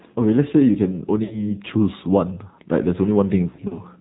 okay lets say you can only choose one like there is only one thing you can know